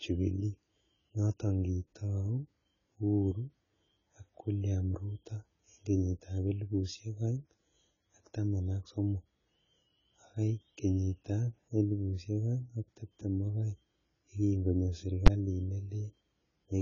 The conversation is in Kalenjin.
Jubilee noton kitou Uhuru ak William Ruto en kenyitab elipushek oeng ak taman ak somok bakai kenyitab elipushek oeng ak tiptem ok oeng ak kongonyo sirkalit nelel